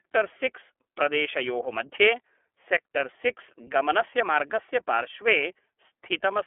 Sector six प्रदेशयोः मध्ये, sector six गमनस्य मार्गस्य पार्श्वे स्थितमस्ति।